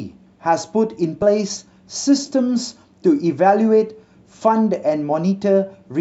has put in place systems to evaluate fund and monitor